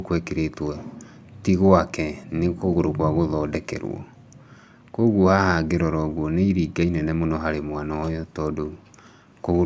gũkũ ekĩrĩtwo ti gwake nĩ kũgũrũ kwa gũthondekerwo. Koguo haha ngĩrora ũguo nĩ iringa inene mũno harĩ mwana ũyũ tondũ kũgũrũ